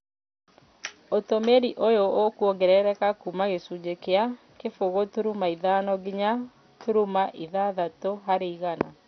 Ũtũmĩri ũyũ ũkongerereka kuuma gĩcunjĩ kĩa kĩbũgũ turuma ithano nginya turuma ithathatũ harĩ igana